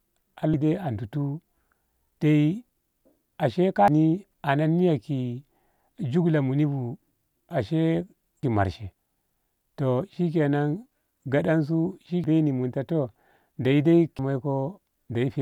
dai a ditu dai ashe kana zuni anan niya ki jugla muni bu ashe ki marshe toh shikena gaɗansu shikenan beini munta toh ndeyi dai ki moiko ndeyi